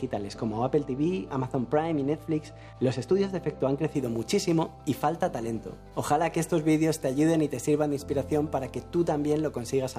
digitales como como Apple TV, Amazon Prime y Netflix, los estudios de efecto han crecido muchísimo y falta talento. Ojalá que estos vídeos te ayuden y te sirvan de inspiración para que tú también lo consigas